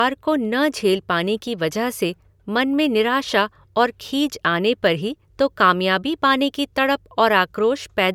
को न झेल पाने की वजह से मन में निराशा और खीझ आने पर ही तो कामयाबी पाने की तड़प और आक्रोश पैदा